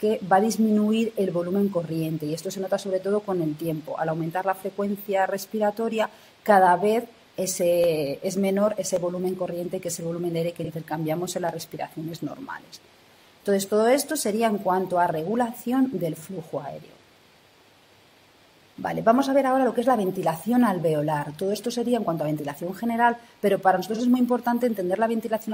que va a disminuir el volumen corriente y esto se nota sobre todo con el tiempo. Al aumentar la frecuencia respiratoria cada vez ese, es menor ese volumen corriente, que ese volumen de aire que intercambiamos en las respiraciones normales. Entonces, todo esto sería en cuanto a regulación del flujo aéreo. Vale, vamos a ver ahora lo que es la ventilación alveolar. Todo esto sería en cuanto a ventilación general, pero para nosotros es muy importante entender la ventilación